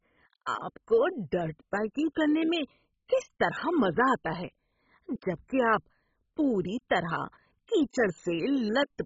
آپ کو dirt biking کرنے میں کس طرح مزہ آتا ہے جبکہ آپ پوری طرح کیچڑ سے لت